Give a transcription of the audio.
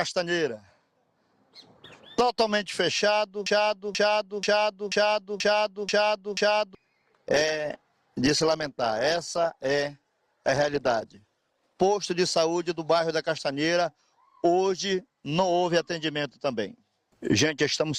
Castanheira. Totalmente fechado É de se lamentar, essa é a realidade. Posto de saúde do bairro da Castanheira, hoje não houve atendimento também. Gente, estamos